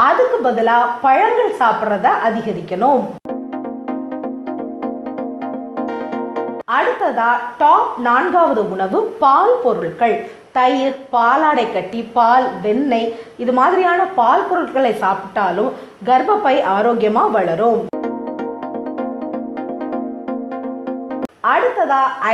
அதுக்கு பதிலாக பழங்கள் சாப்பிட்றத அதிகரிக்கணும் அடுத்ததா டாப் நான்காவது உணவு பால் பொருட்கள் தயிர் பாலாடை கட்டி பால் வெண்ணெய் இது மாதிரியான பால் பொருட்களை சாப்பிட்டாலும் கர்ப்பப்பை ஆரோக்கியமாக வளரும் அடுத்ததா